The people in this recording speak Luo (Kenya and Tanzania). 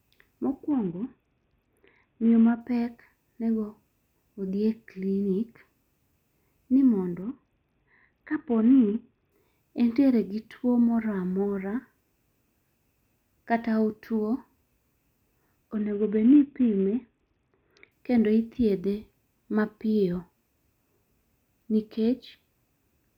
Mokwongo, miyo mapek onego odhiye clinik ni mondo kaponi entiere gi tuo moro amora kata otuo onego bed ni ipime kendo ithiedhe mapiyo nikech